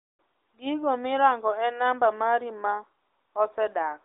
gigo mirango en namba mari ma osedak